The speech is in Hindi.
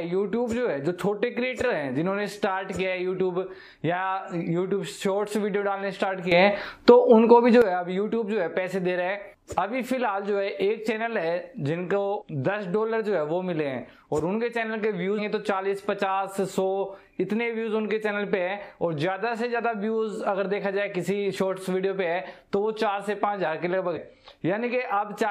YouTube जो है जो छोटे क्रिएटर हैं जिन्होंने स्टार्ट किया है YouTube या YouTube शॉर्ट्स वीडियो डालने स्टार्ट किए हैं तो उनको भी जो है अब YouTube जो है पैसे दे रहा है अभी फिलहाल जो है एक चैनल है जिनको 10 डॉलर जो है वो मिले हैं और उनके चैनल के व्यूज देखेंगे तो 40, 50, 100 इतने व्यूज उनके चैनल पे है और ज्यादा से ज्यादा व्यूज अगर देखा जाए किसी शॉर्ट्स वीडियो पे है तो वो चार से पांच हजार के लगभग यानी कि आप